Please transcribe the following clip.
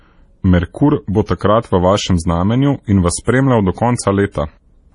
Merkur bo takrat v vašem znamenju in vas spremljal do konca leta.